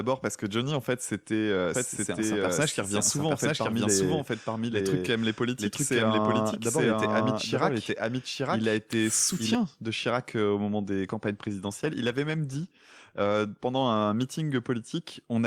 d'abord parce que Johnny en fait c'était c'est un, personnage qui revient souvent en fait parmi les les trucs qu'aiment les politiques. C'est un d'abord il était ami de Chirac. Il a été soutien de Chirac au moment des campagnes présidentielles. Il avait même dit pendant un meeting politique, on a